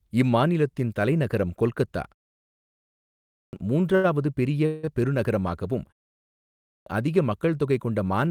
இம்மாநிலத்தின் தலைநகரம் கொல்கத்தா, மூன்றாவது பெரிய பெருநகரமாகவும், அதிக மக்கள்தொகை கொண்ட